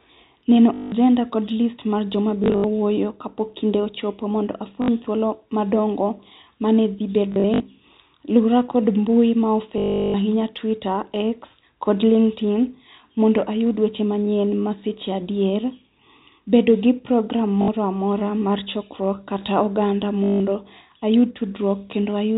Neno agenda kod list mar joma biro wuoyo kapok kinde ochopo mondo afweny thuolo madongo mane dhi bedo e. Lura kod mbui ma ofemo ahinya Twitter, X kod Linkedin mondo ayud weche manyien ma seche adier. Bedo gi program moro amora mar chokruok kata oganda mondo ayud tudruok kata ayud